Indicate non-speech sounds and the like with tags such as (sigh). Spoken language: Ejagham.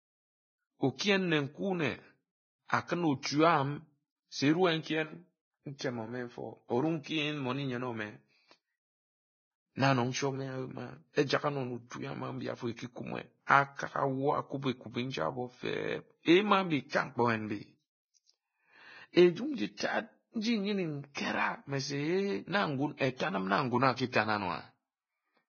oki yen nne nku nne akún ȯtu āmim se eruen nji yen ntem ȯme mfo oru nki yen mone-nyen ȯme nna nnon nshōme áyima ejak anō afo na otui mbi afo eki kume akak awor akubi nji ábo feb (hesitation) ejum nji tad nji nyine n̄kere mme se eh na ngūn etanim na nguń aki tan̄ ano?